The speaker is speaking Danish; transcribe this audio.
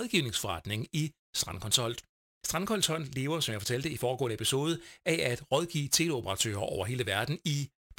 rådgivningsforretning i Strandkonsult. Strandkonsult lever, som jeg fortalte i foregående episode, af at rådgive teleoperatører over hele verden i